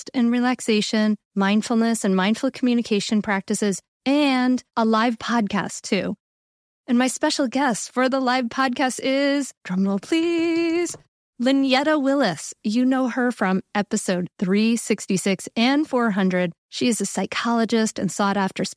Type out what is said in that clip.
and relaxation, mindfulness and mindful communication practices, and a live podcast too. And my special guest for the live podcast is, drumroll please, Lynetta Willis, you know her from episode 366 and 400. She is a psychologist and sought after